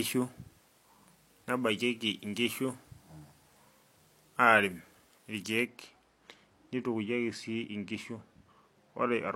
nkishu, nebakieki nkishu, aarem irkeek, nitukuyieki sii nkishu, ore